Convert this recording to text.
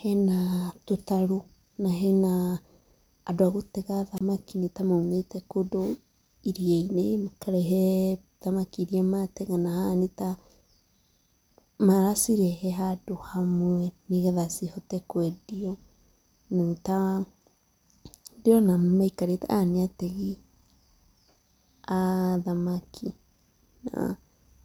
hena tũtarũ na hena andũ agũtega thamaki nĩ ta maumĩte kũndũ iria-inĩ makarehe thamaki iria matega na haha nĩ ta maracirehe handũ hamwe nĩgetha cihote kwendio. Nĩ ta, ndĩrona maikarĩte, aya nĩ ategi, a thamaki.